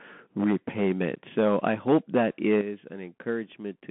repayment. So I hope that is an encouragement to